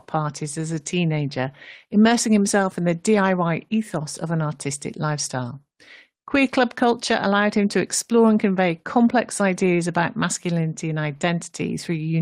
parties as a teenager, immersing himself in the DIY ethos of an artistic lifestyle. Queer club culture allowed him to explore and convey complex ideas about masculinity and identity through